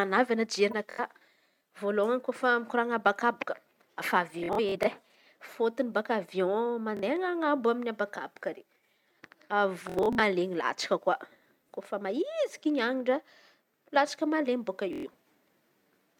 navy anaty jerinakà vôalohan̈y kôfa mikoran̈a habakabaka efa aviaon edy e! Fôtony baka aviaon mandeha an̈abo amy habakabaka iren̈y avy eo male latsaky koa rehefa maiiziky ny adro io latsaky malen̈y bôaka